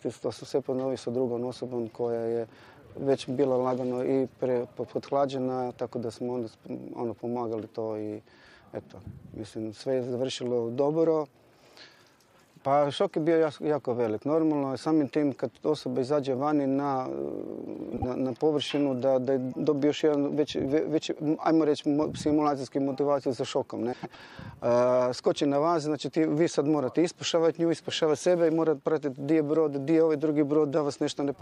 e, sve ponovi sa drugom osobom koja je već bila lagano i pre, podhlađena, tako da smo ono, pomagali to i eto, mislim, sve je završilo dobro. Pa šok je bio jako velik. Normalno je samim tim kad osoba izađe vani na, površinu da, da dobije još jedan već, ajmo reći, simulacijski motivaciju za šokom. Ne? E, skoči na vas, znači vi sad morate ispašavati nju, ispašavati sebe i morate pratiti di je brod, di je ovaj drugi brod, da vas nešto ne